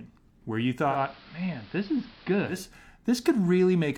where you thought, man, this is good. This, this could really make a